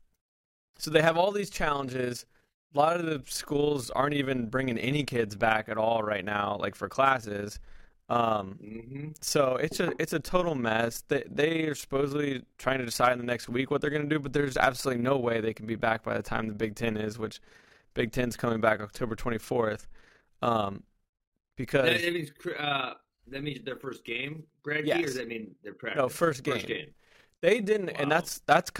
so they have all these challenges. A lot of the schools aren't even bringing any kids back at all right now, like for classes. Um, mm-hmm. so it's a it's a total mess. They they are supposedly trying to decide in the next week what they're going to do, but there's absolutely no way they can be back by the time the Big Ten is, which Big Ten's coming back October 24th. Um, because that, that means uh, that means their first game, Greg. Yes. or does that mean their practice? No, first game. First game. They didn't, wow. and that's that's